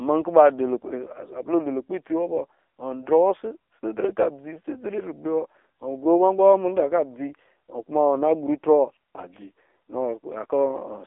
ama nkɔ̄ saplu a dɔ lukpɛ ifsi wɔ bɔ wɔ we ka dzi sesere ribli wɔ, wɔ gru agwangwa wɔ mada ka dzi wɔ kuma wɔ na gru itrɔ wa adzi gā kɔ̄